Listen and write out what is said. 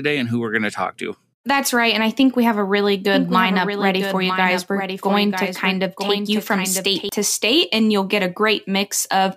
today and who we're going to talk to. That's right. And I think we have a really good lineup ready for you guys. We're going to kind of take you from state to state, and you'll get a great mix of